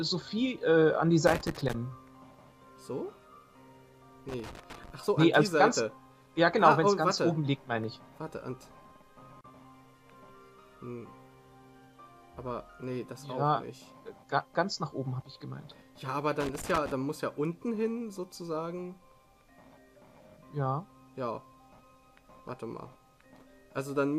Sophie äh, an die Seite klemmen. So? Nee. Ach so, nee, an die also Seite. Ganz, ja, genau, ah, wenn es oh, ganz warte. oben liegt, meine ich. Warte, und hm. Aber nee, das ja, auch nicht. Ganz nach oben habe ich gemeint. Ja, aber dann ist ja, dann muss ja unten hin sozusagen. Ja. Ja. Warte mal. Also dann